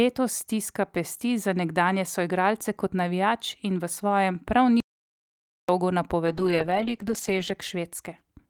Letos stiska pesti za nekdanje soigralce kot navijač in v svojem, prav slogu napoveduje velik dosežek Švedske.